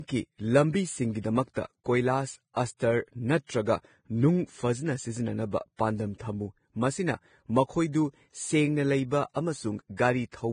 ꯑꯦꯄꯣꯏꯟꯠꯃꯦꯟꯠꯇꯒꯤ ꯀꯣꯏꯂꯥꯁ, ꯑꯁꯇꯔ ꯅꯠꯇ꯭ꯔꯒ ꯅꯨꯡ ꯐꯖꯅ ꯁꯤꯖꯤꯟꯅꯅꯕ ꯄꯥꯟꯗꯝ ꯊꯝꯃꯨ ꯃꯁꯤꯅ ꯃꯈꯣꯏꯗꯨ ꯁꯦꯡꯅ ꯂꯩꯕ ꯑꯃꯁꯨꯡ ꯒꯥꯔꯤ